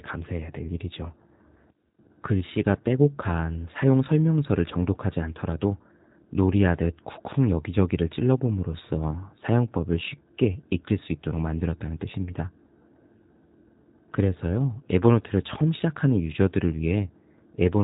감사해야 될 일이죠. 글씨가 빼곡한 사용 설명서를 정독하지 않더라도 놀이하듯 쿡쿡 여기저기를 찔러봄으로써 사용법을 쉽게 익힐 수 있도록 만들었다는 뜻입니다. 그래서요, 에버노트를 처음 시작하는 유저들을 위해